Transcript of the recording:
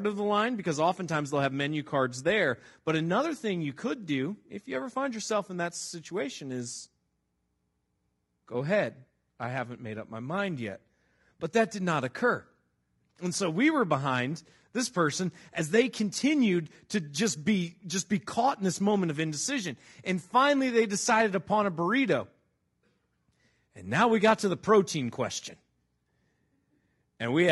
of the line because oftentimes they'll have menu cards there but another thing you could do if you ever find yourself in that situation is Go ahead. I haven't made up my mind yet. But that did not occur. And so we were behind this person as they continued to just be just be caught in this moment of indecision. And finally they decided upon a burrito. And now we got to the protein question. And we